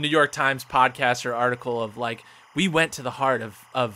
New York Times podcast or article of like we went to the heart of of